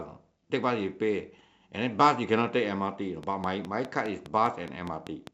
take bus you pay and than bus you cannot take M_R_T but my my card is bus and M_R_T